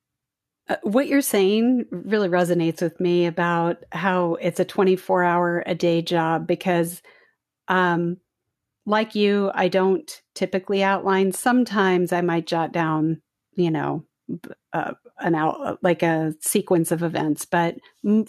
uh, what you're saying really resonates with me about how it's a 24 hour a day job because um, like you i don't typically outline sometimes i might jot down you know uh, an out uh, like a sequence of events but m-